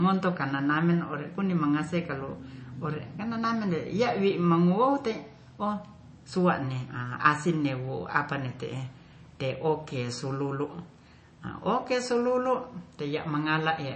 ngontokananamen ore kundi mangase kalo ore' ngananamende iya'wi manguwowu tei' oh suwa'ne a asin newo apane te'e te'oke sululu a oke sululu teya'mangala